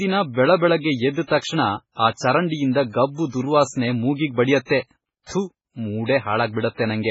ಬೆಳಬೆಳಗ್ಗೆ ಎದ್ದ್ ತಕ್ಷಣ ಆ ಚರಂಡಿಯಿಂದ ಗಬ್ಬು ದುರ್ವಾಸ್ನೆ ಮೂಗಿಗ್ ಬಡ್ಯತ್ತೆ.. ಥು, ಮೂಡೇ ಹಾಳಾಗ್ಬಿಡತ್ತೆ ನಂಗೆ.